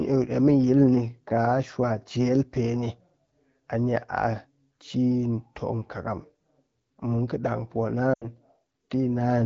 i mean yil ni ka shwa jel ani'a cin tongkɨkaam mun kɨ ɗang poo naan tɨ naan